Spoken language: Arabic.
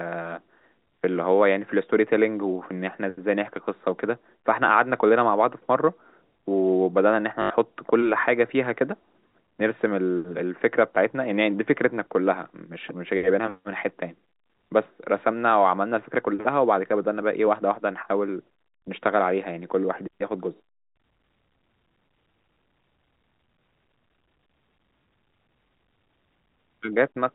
في اللي هو يعني في الستوري تيلينج وفي ان احنا ازاي نحكي قصة وكده فاحنا قعدنا كلنا مع بعض في مرة وبدأنا ان احنا نحط كل حاجة فيها كده نرسم ال- الفكرة بتاعتنا يعني يعني دي فكرتنا كلها مش مش جايبينها من حتة يعني بس رسمنا وعملنا الفكرة كلها وبعد كده بدأنا بقى ايه واحدة واحدة نحاول نشتغل عليها يعني كل واحد ياخد جزء حاجات